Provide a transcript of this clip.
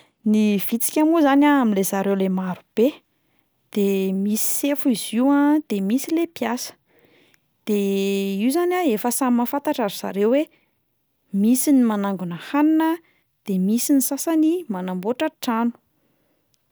Ny vitsika moa zany a amin'le zareo le marobe, de misy sefo izy io a, de misy le mpiasa, de io zany a efa samy mahafantatra ry zareo hoe misy ny manangona hanina, de misy ny sasany manamboatra trano,